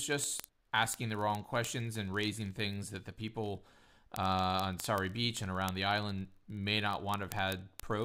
just asking the wrong questions and raising things that the people uh, on Sairee Beach and around the island may not want to have had probed?